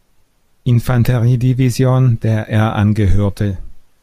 Infanterie-Division, der er angehörte.